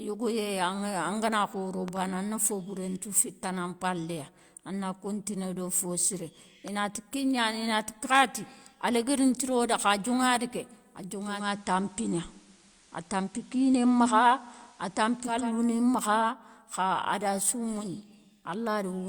yogo yéye an ga na khoro bane an na fou bouré nthiou fitane an mpalé ya, an na continé do fo siré. I nate ké niane i nate kati, a léguérou nthiro dé kha a dioŋadi ké a dioŋa tampina. A tampi kiné makha, a tampi kalou ni makha kha a da sou mougne, allah re wouné